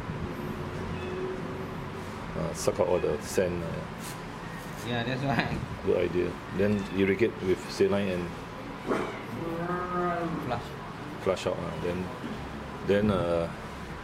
Ah, suck out all the sand. Uh, ah. yeah, that's right. Good idea. Then irrigate with saline and. Flush. Flush out. Uh, then then uh,